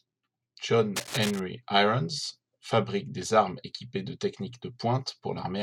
John Henry Irons fabrique des armes équipées de techniques de pointe pour l'armée